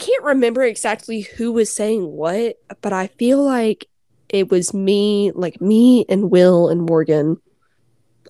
can't remember exactly who was saying what, but I feel like it was me, like me and Will and Morgan.